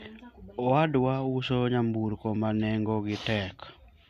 owadwa uso nyamburko ma nengo gi tek